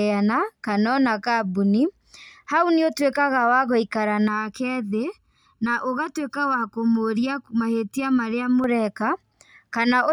kana ona kambuni, hau nĩ ũtuĩkaga wa gũikara nake thĩ, na ũgatuĩka wa kũmũũria mahĩtia marĩa mũreka, kana